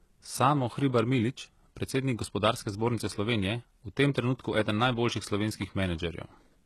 Samo Hribar Milič, predsednik Gospodarske zbornice Slovenije: 'V tem trenutku eden najboljših slovenskih menedžerjev.